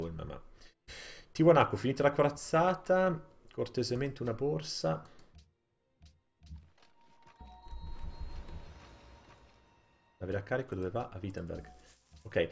ma... Tiwanaku, finita la corazzata, cortesemente una borsa. La vera carico dove va? A Wittenberg. Ok,